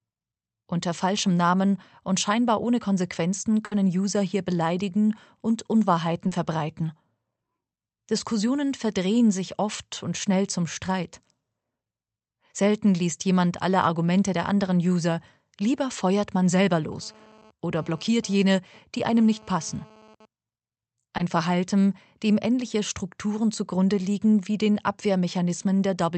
Unter falschem Namen und scheinbar ohne Konsequenzen können User hier beleidigen und Unwahrheiten verbreiten. Diskussionen verdrehen sich oft und schnell zum Streit. Selten liest jemand alle Argumente der anderen User, lieber feuert man selber los oder blockiert jene, die einem nicht passen. Ein Verhalten, dem ähnliche Strukturen zugrunde liegen wie den Abwehrmechanismen der